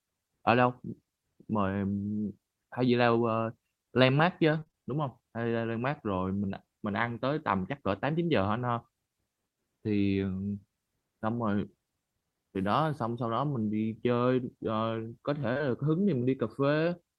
ở đâu mời Hai Di Lao uh, Landmark chứ đúng không Hai Di Lao Landmark rồi mình mình ăn tới tầm chắc cỡ 8 9 giờ hả nó thì ờ, xong rồi thì đó xong sau đó mình đi chơi ờ, có thể là có hứng thì mình đi cà phê